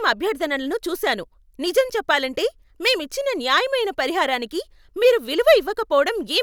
అభ్యర్థనలను చూసాను, నిజం చెప్పాలంటే, మేం ఇచ్చిన న్యాయమైన పరిహారానికి మీరు విలువ ఇవ్వకపోవటం ఏం